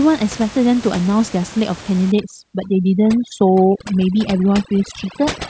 expected them to announce their slate of candidates but they didn't so maybe everyone feels cheated